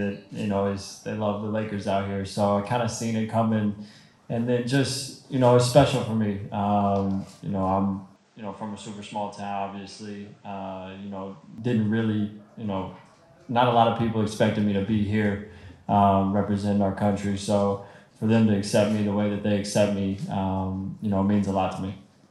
that you know he's, they love the Lakers out here, so I kind of seen it coming. And then just you know, it's special for me. Um, you know, I'm you know from a super small town, obviously. Uh, you know, didn't really you know, not a lot of people expected me to be here, um, our country. So for them to accept me the way that they accept me, um, you know, means a lot to me.